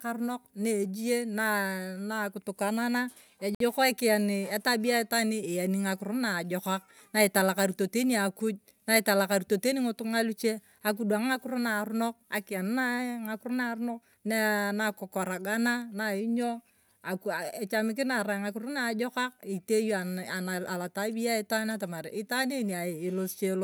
karunok na ejie na kutokanana ejok ekiyan etabiya aitan iyani ng'akiro najokaka na italakarito teni akuj na italakarito teni ng'iteng'ia luche akidwang ng'akiro naaronok akiyan aa ng'akiro naaronok na kukorogana na iny'o akwaa echamakina arai ng'akiro na ajakok iteeyong alotabia actaan atamar itaan enia elosi cha